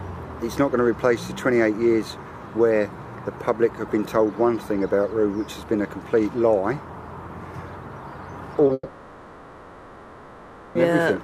He's not going to replace the 28 years where the public have been told one thing about Rue which has been a complete lie. All and everything.